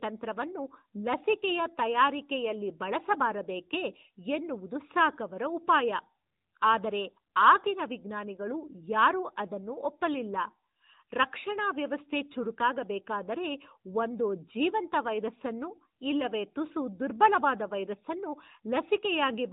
ತಂತ್ರವನ್ನು ಲಸಿಕೆಯ ತಯಾರಿಕೆಯಲ್ಲಿ ಬಳಸಬಾರದೇಕೆ ಎನ್ನುವುದು ಸಾಕವರ ಉಪಾಯ ಆದರೆ ಆಗಿನ ವಿಜ್ಞಾನಿಗಳು ಯಾರೂ ಅದನ್ನು ಒಪ್ಪಲಿಲ್ಲ ರಕ್ಷಣಾ ವ್ಯವಸ್ಥೆ ಚುರುಕಾಗಬೇಕಾದರೆ ಒಂದು ಜೀವಂತ ವೈರಸ್ಸನ್ನು ಇಲ್ಲವೇ ತುಸು ದುರ್ಬಲವಾದ ವೈರಸ್ ಅನ್ನು ಲಸಿಕೆಯಾಗಿ